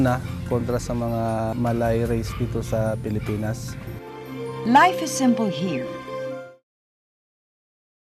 kontra sa mga Malay race dito sa Pilipinas. Life is simple here, almost unchanged